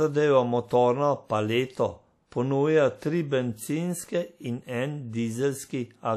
zadeva motorno paleto, ponuja tri bencinske in en dizelski